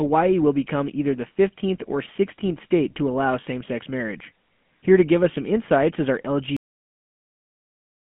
Hawaii will become either the 15th or 16th state to allow same sex marriage. Here to give us some insights is our LGBT